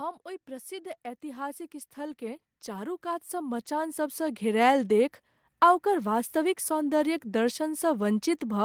हम ओहि प्रसिद्ध ऐतिहासिक स्थलकेँ चारूकातसँ मचान सबसँ घेरायल देखि आ ओकर वास्तविक सौन्दर्यक दर्शनसँ वंचित भऽ